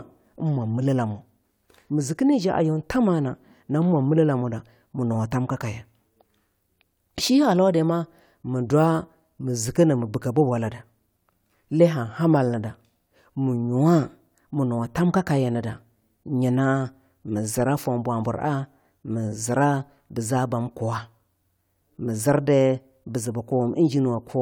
eing mwam mile lama mii ziki nii jaah thamma nang mwom mile lamuda mo nuwa thamka shayalaudi ma midwa mii zike namii bikke babolida lii han hamalnida mo mo nuwa thamka kayinida nyina mii zira foeang bwaburaa mii zirdi bii za bam kuwa mii zirdi bii zii bu kuwum engine woh